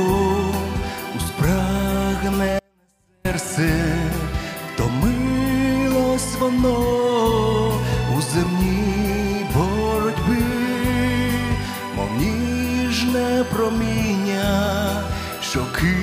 у спрагнене серце, втомилось воно у земні боротьби, мов ніжне проміння, що